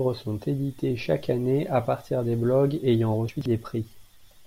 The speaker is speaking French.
sont édités chaque année à partir des blogs ayant reçu des prix.